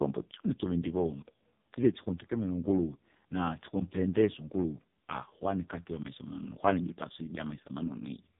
tsune suvindivomba, sive sikundegemera unguruwe, na sikumpendesa unguruve. kwani kakiwa amaisha manonu, kwani kwani jotafsiri jamaisa manunu ijo.